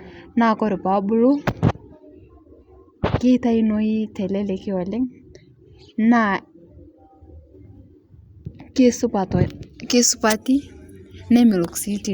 naa kore peebulu keitainoi teleleki oleng' naa keisupat, keisupatii nemelok sii